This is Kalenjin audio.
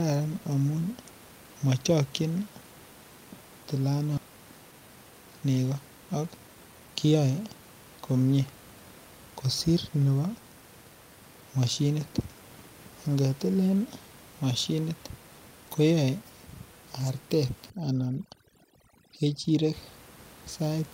Kararan amun michokyin tilanato nego ak kiyoe komie kosir nebo masinit angetilen masinit ko yoe artet anan kechirek sait